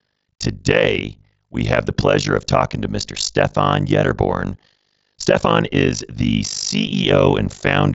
Today, we have the pleasure of talking to Mr. Stefan Ytterborn Stefan is the CEO and founder